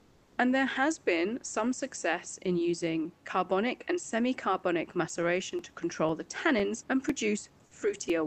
And there has been some success in using carbonic and semi carbonic maceration to control the tannins and produce fruitier